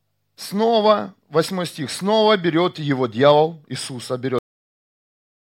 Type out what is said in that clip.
Снова, 8 стих, снова берет его дьявол, Иисуса берет